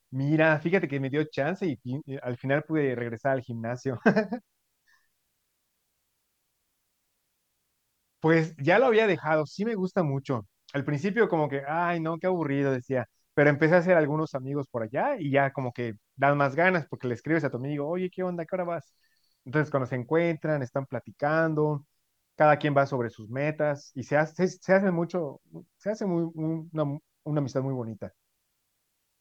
Mira, fíjate que me dio chance y, fin- y al final pude regresar al gimnasio. Pues ya lo había dejado, sí me gusta mucho. Al principio como que, ay, no, qué aburrido, decía, pero empecé a hacer algunos amigos por allá y ya como que dan más ganas porque le escribes a tu amigo, oye, ¿qué onda? ¿Qué hora vas? Entonces cuando se encuentran, están platicando, cada quien va sobre sus metas y se hace, se hace mucho, se hace muy, un- una, una amistad muy bonita.